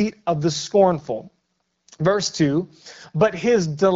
of the scornful. Verse 2 But his